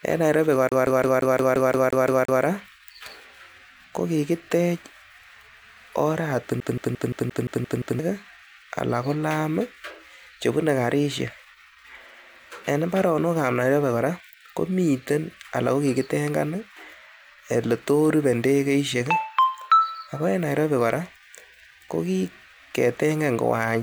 En Nairobi kora kokitech oratinwek anan ko laam chebune karishek, en mbarenik ab Nairobi kora komiten ala ko kigitenkan ole to rupe ndegeishek. Ago en Nairobi kora ko kigetengan kiwachet